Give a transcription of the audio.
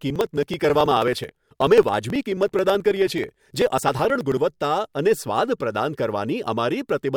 કિંમત નક્કી કરવામાં આવે છે. અમે વાજબી કિંમત પ્રદાન કરીએ છીએ, જે અસાધારણ ગુણવત્તા અને સ્વાદ પ્રદાન કરવાની અમારી